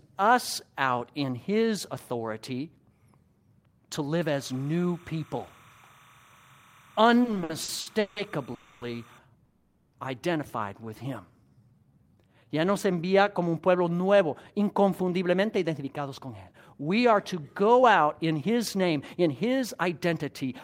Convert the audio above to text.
us out in his authority to live as new people, unmistakably identified with Him. Ya nos envía como un pueblo nuevo, inconfundiblemente identificados con Él. We are to go out in His name, in His identity,